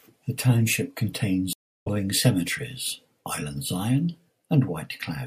The township contains following cemeteries: Island Zion and White Cloud.